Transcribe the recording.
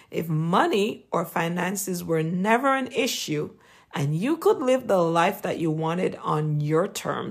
If money or finances were never an issue, and you could live the life that you wanted on your terms,